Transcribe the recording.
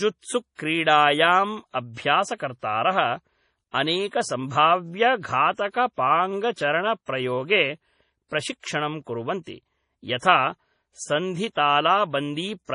जुजुत्सुक्रीडायां अभ्यासकर्तारः अनेकसंभाव्यघातकापाङ्गचरणप्रयोगे प्रशिक्षणं कुर्वन्ति, यथा संधितालाबन्दीप्रक्षेपणम्